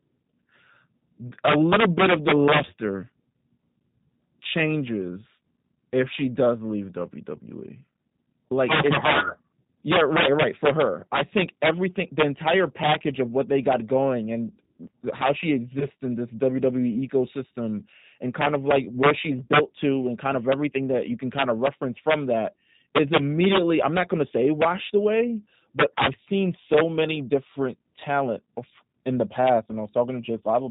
a little bit of the luster changes if she does leave WWE. Like oh, it's her. not yeah, right, right. For her, I think everything, the entire package of what they got going and how she exists in this WWE ecosystem and kind of like where she's built to and kind of everything that you can kind of reference from that is immediately I'm not going to say washed away, but I've seen so many different talent in the past and I was talking to J5